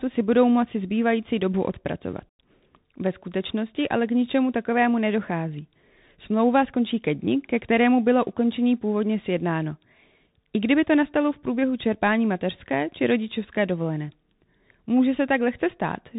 si budou moci zbývající dobu odpracovat. Ve skutečnosti ale k ničemu takovému nedochází. Smlouva skončí ke dni, ke kterému bylo ukončení původně sjednáno. I kdyby to nastalo v průběhu čerpání mateřské či rodičovské dovolené. Může se tak lehce stát,